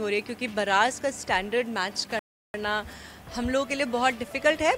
हो रही है क्योंकि बराज का स्टैंडर्ड मैच करना हम लोगों के लिए बहुत डिफ़िकल्ट है